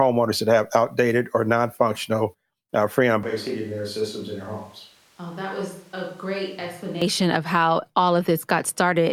homeowners that have outdated or non-functional uh, freon-based heating and air systems in their homes. Oh, that was a great explanation of how all of this got started,